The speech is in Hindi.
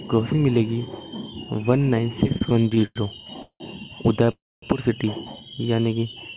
क्रॉसिंग मिलेगी one one nine six zero Udaipur city यानी कि